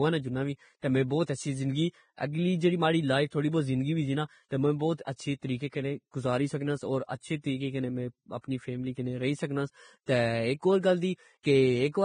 نا مین بواچھی ذندگی اگلی جیڑی تھوڑی بوت لائف ذندگی وچ ای نا تہ میں بوت اچھے طریقے گزاری سکنا .اچھے طریقے کنے میں اپنی فیفلی کی رئی سکنا اک اور گل دی اک